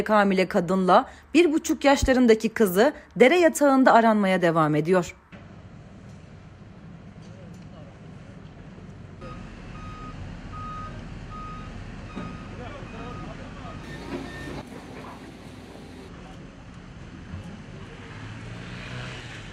hamile kadınla bir buçuk yaşlarındaki kızı dere yatağında aranmaya devam ediyor.